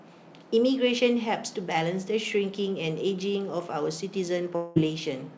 immigration helps to balance the shrinking and ageing of our citizen population